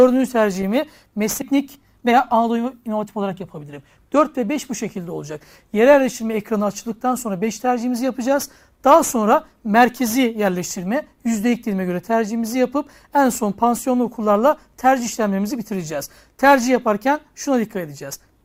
Dördüncü tercihimi Mesleki Teknik, veya Anadolu inovatif olarak yapabilirim. 4 ve 5 bu şekilde olacak. Yere yerleştirme ekranı açıldıktan sonra 5 tercihimizi yapacağız. Daha sonra merkezi yerleştirme, yüzde iklimine göre tercihimizi yapıp en son pansiyonlu okullarla tercih işlemlerimizi bitireceğiz. Tercih yaparken şuna dikkat edeceğiz.